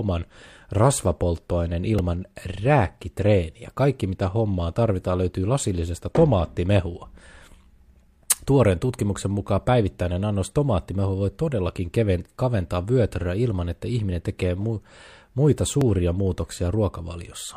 oman rasvapolttoaineen ilman rääkkitreeniä. Kaikki mitä hommaa tarvitaan löytyy lasillisesta tomaattimehua. Tuoreen tutkimuksen mukaan päivittäinen annos tomaattimehua voi todellakin keven, kaventaa vyötäröä ilman, että ihminen tekee muu muita suuria muutoksia ruokavaliossaan.